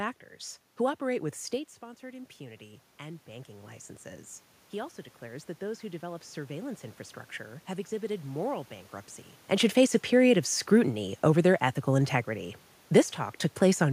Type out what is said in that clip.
actors, who operate with state sponsored impunity and banking licenses. He also declares that those who develop surveillance infrastructure have exhibited moral bankruptcy and should face a period of scrutiny over their ethical integrity. This talk took place on